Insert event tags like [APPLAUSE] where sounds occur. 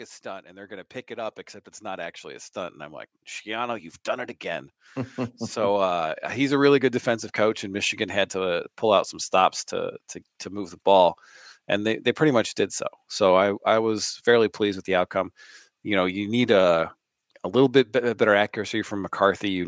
a stunt and they're gonna pick it up, except it's not actually a stunt. And I'm like, Schiano, you've done it again. [LAUGHS] so uh, he's a really good defensive coach, and Michigan had to uh, pull out some stops to to to move the ball, and they they pretty much did so. So I I was fairly pleased with the outcome. You know, you need a a little bit better accuracy from McCarthy. You